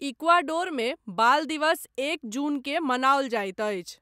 इक्वाडोरमे, बाल दिवस एक जूनकेँ मनाओल जाइत अछि।